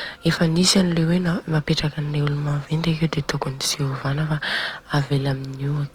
efa nisy anle hoe napetrakan'ny olomaventy akeo de tokony tsy ovana fa avela aminio